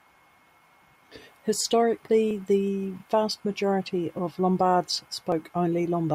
Historically, the vast majority of Lombards spoke only Lombard.